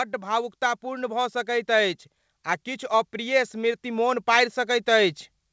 बड्ड भावुकतापूर्ण भऽ सकैत अछि आ किछु अप्रिय स्मृति मोन पाड़ि सकैत अछि।